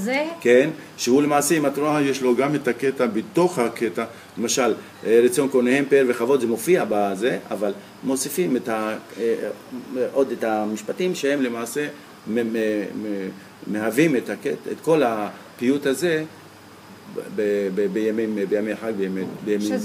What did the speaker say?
הזה. כן, שהוא למעשה, אם את רואה, יש לו גם את הקטע בתוך הקטע, למשל, אה, רציון קונהם פאר וכבוד, זה מופיע בזה, אבל מוסיפים את ה, עוד את המשפטים שהם למעשה מהווים את, הקטע, את כל הפיוט הזה ב, ב, בימים, בימי חג, בימי... בימים שזה